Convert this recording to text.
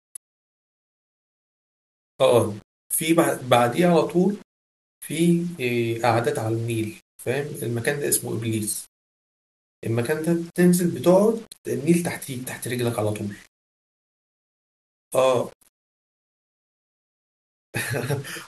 اه آه. في بعد- بعديه على طول في آه، قعدات على النيل فاهم المكان ده اسمه إبليس المكان ده تنزل بتقعد النيل تحتيك تحت رجلك على طول اه